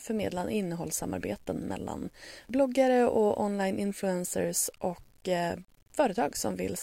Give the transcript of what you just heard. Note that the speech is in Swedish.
förmedlar innehållssamarbeten mellan bloggare och online influencers och eh, företag som vill